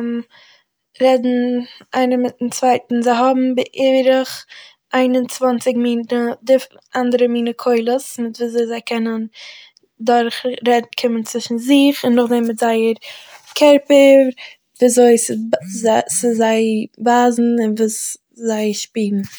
רעדן איינער מיט'ן צווייט'ן זיי האבן בערך איין און צוואנציג מין - אנדערע מינע קולות ווי אזוי זיי קענען דורכרע- קומען צווישן זיך, נאכדעם מיט זייער קערפער ווי אזוי ס' צו זיי ווייזן און וואס זיי שפירן.